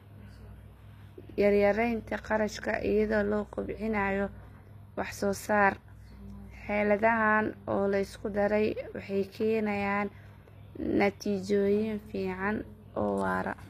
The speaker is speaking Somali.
yaraynta kharashaadka iyadoo la kobcinayo wax soo saarka. Xeeladahaan oo la isku daray waxay keenayaan natiijooyin fiican oo waara.